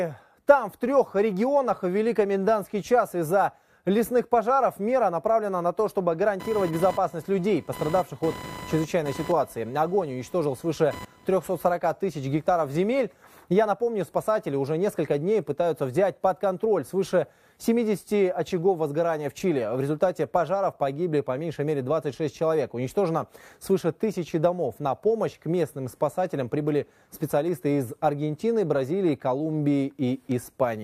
Там в трех регионах ввели комендантский час из-за лесных пожаров мера направлена на то, чтобы гарантировать безопасность людей, пострадавших от чрезвычайной ситуации. Огонь уничтожил свыше 340 тысяч гектаров земель. Я напомню, спасатели уже несколько дней пытаются взять под контроль свыше 70 очагов возгорания в Чили. В результате пожаров погибли по меньшей мере 26 человек. Уничтожено свыше тысячи домов. На помощь к местным спасателям прибыли специалисты из Аргентины, Бразилии, Колумбии и Испании.